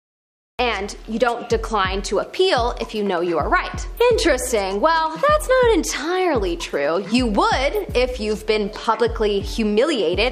and you don't decline to appeal if you know you are right. Interesting. Well, that's not entirely true. You would if you've been publicly humiliated